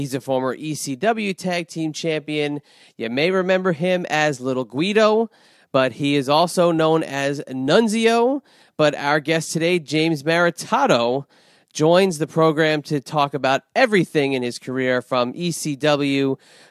He's a former ECW Tag Team Champion. You may remember him as Little Guido, but he is also known as Nunzio. But our guest today, James Maritato, joins the program to talk about everything in his career from ECW